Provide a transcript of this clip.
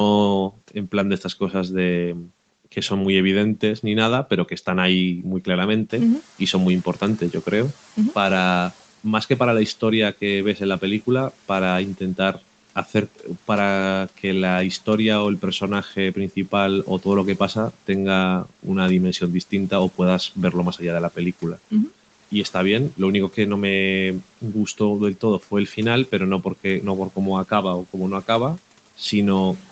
no en plan de estas cosas de que son muy evidentes ni nada, pero que están ahí muy claramente y son muy importantes, yo creo, para más que para la historia que ves en la película, para intentar hacer para que la historia o el personaje principal o todo lo que pasa tenga una dimensión distinta o puedas verlo más allá de la película. Y está bien, lo único que no me gustó del todo fue el final, pero no porque no por cómo acaba o cómo no acaba, sino